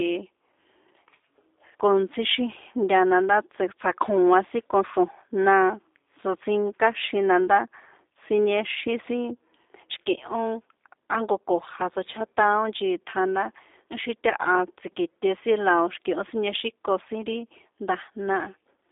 ko ntsí xíjnta na ndá tsjakoa̱ sin con xro̱jna tsoṭsinkáxin na ndá siniexín sin xi̱ki̱hón á jnko ko̱ja̱ tsochjátaon nchitja nda ixi táha tsi̱kiṭe sin la o̱ xi̱kihó siniexíko sin ri nda̱jna